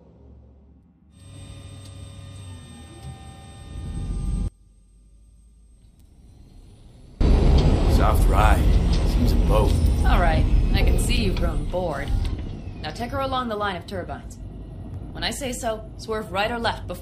along the line of turbines. When I say so, swerve right or left before